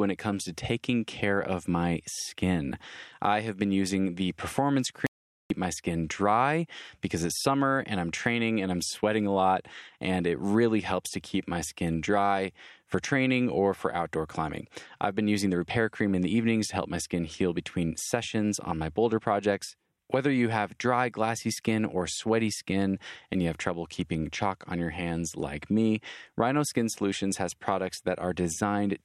when it comes to taking care of my skin. I have been using the performance cream keep my skin dry because it's summer and I'm training and I'm sweating a lot, and it really helps to keep my skin dry for training or for outdoor climbing. I've been using the repair cream in the evenings to help my skin heal between sessions on my boulder projects. Whether you have dry, glassy skin or sweaty skin and you have trouble keeping chalk on your hands like me, Rhino Skin Solutions has products that are designed